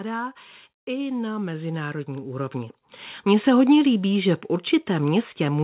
spadá, i na mezinárodní úrovni. Mně se hodně líbí, že v určitém městě